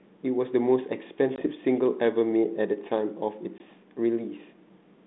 it was the most expensive single ever made at the time of its release